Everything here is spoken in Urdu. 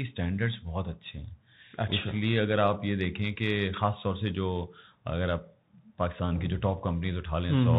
اسٹینڈرڈس بہت اچھے ہیں اچھا۔ اس لیے اگر آپ یہ دیکھیں کہ خاص طور سے جو اگر آپ پاکستان کی جو ٹاپ کمپنیز اٹھا لیں سو